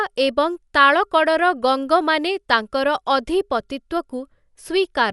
ଏବଂ ତାଳକଡ଼ର ଗଙ୍ଗମାନେ ତାଙ୍କର ଅଧିପତିତ୍ୱକୁ ସ୍ୱୀକାର